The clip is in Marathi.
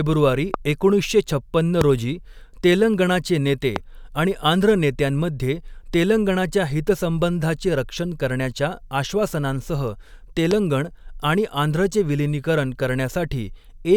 फेब्रुवारी एकोणीसशे छप्पन्न रोजी तेलंगणाचे नेते आणि आंध्र नेत्यांमध्ये तेलंगणाच्या हितसंबंधाचे रक्षन करण्याच्या आश्वासनांसह, तेलंगण आणि आंध्रचे विलीनीकरण करण्यासाठी